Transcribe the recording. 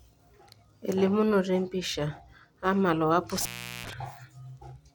Elimunoto empisha ,Amal o Apu